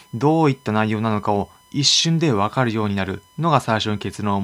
どういった内容なのかを一瞬でわかるようになるのが最初の結論を